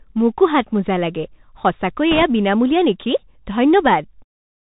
মোকো হাতমোজা লাগে। সঁচাকৈ এয়া বিনামূলীয়া নেকি? ধন্যবাদ!